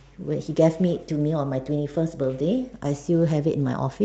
where he gave it to me on my twenty first birthday I still have it in my office